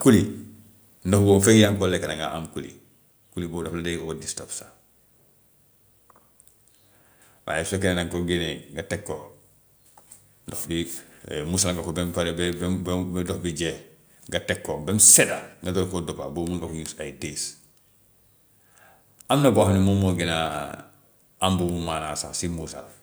kuli, ndox boobu feek yaa ngi koy lekk dangaa am kuli, kuli boobu dafa lier, waaye su fekkee ne danga koo génnee nga teg ko ndox bi muusal ko ba mu pare ba ba mu ba mu ba ndox bi jeex nga teg ko ba mu sedda nga door koo dëppa boobu moom doo fa gis ay tiis. Am na boo xam ne moom moo gën a am boobu maanaa sax si muusal.